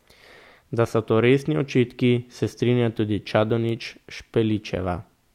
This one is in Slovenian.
Da so to resni očitki, se strinja tudi Čadonič Špeličeva.